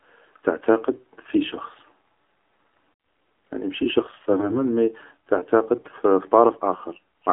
تعتقد في شخص, يعني ماشي شخص تماما مي تعتاقد في شخص اخر راه